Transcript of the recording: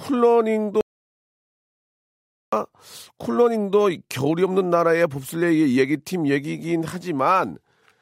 쿨러닝도 쿨러닝도 겨울이 없는 나라의 봅슬레이 얘기 팀 얘기긴 하지만